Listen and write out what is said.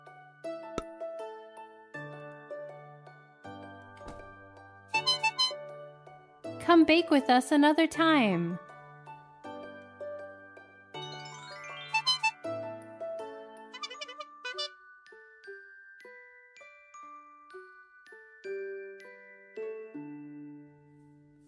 Come bake with us another time.